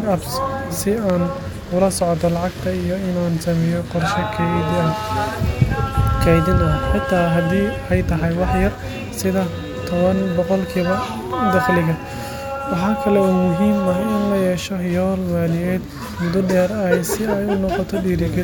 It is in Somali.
apps si aan ula socdo lacagta, iyo in aan sameeyo qorshe kaydin ah, xitaa haddii ay tahay wax yar, sida toban boqolkiiba dakhliga. Waxa kale oo muhiim ah in la yeesho yool maaliyadeed muddo dheer ah si ay u noqoto dhiirigelin.